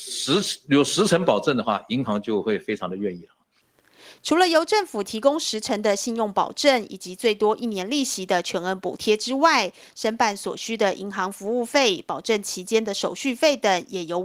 十有十成保证的话，银行就会非常的愿意了。除了由政府提供十成的信用保证，以及最多一年利息的全额补贴之外，申办所需的银行服务费、保证期间的手续费等，也由